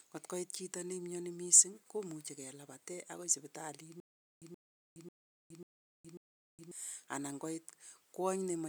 Kot koit chito nemioni mising komuchi kelapatee agoi sipitalit anan koit kwony nemache